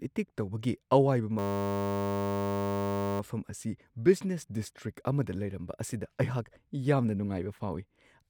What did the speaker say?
ꯇꯧꯕꯒꯤ ꯑꯋꯥꯏꯕ ꯃꯐꯝ ꯑꯁꯤ ꯕꯤꯖꯤꯅꯦꯁ ꯗꯤꯁꯇ꯭ꯔꯤꯛ ꯑꯃꯗ ꯂꯩꯔꯝꯕ ꯑꯁꯤꯗ ꯑꯩꯍꯥꯛ ꯌꯥꯝꯅ ꯅꯨꯡꯉꯥꯏꯕ ꯐꯥꯎꯋꯤ ꯫